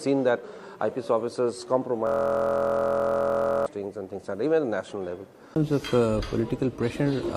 seen that IPS officers compromise postings and things like that, even at the national level. In terms of uh, political pressure